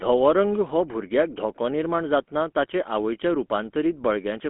धवो रंग हो भुरग्याक धोको निर्माण जातना ताचे आवयच्या रुपांतरीत बळग्याचें